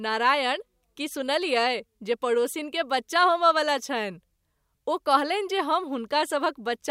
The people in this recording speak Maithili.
नारायण, की सुनलियै जे पड़ोसिन केँ बच्चा होमय वला छनि? ओ कहलनि जे हम हुनकासभक बच्चाक